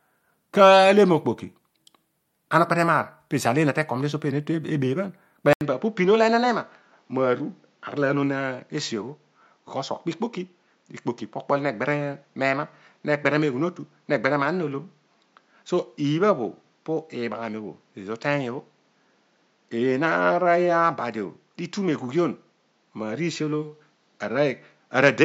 kale mo okpoki. ana ukpote maar pizal eena tekom tesiopo etu ebeebhan. kpleni pa pu pin olo onon ema maru arol anon esiobho because okpo ikpoki. ikpoki po okpo lo neghere mema. neghere nseghun otu. neghere ma ani nolom so iibha bho po iibhaghami obho ezor uteiy obho. Eena aroiy abadio pitu meghugion mariisi olo arooy. ara ade